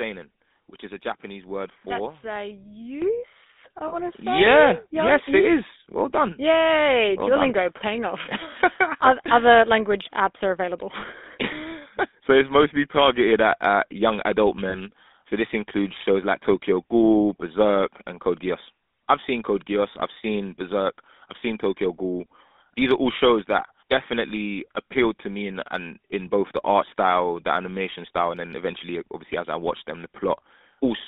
seinen, which is a Japanese word for. That's a use, I want to say. Yeah, yes, it is. Well done. Yay, well Duolingo done. paying off. Other language apps are available. so it's mostly targeted at, at young adult men. So this includes shows like Tokyo Ghoul, Berserk, and Code Geass. I've seen Code Geass, I've seen Berserk, I've seen Tokyo Ghoul. These are all shows that definitely appealed to me in and in both the art style, the animation style, and then eventually, obviously, as I watched them, the plot all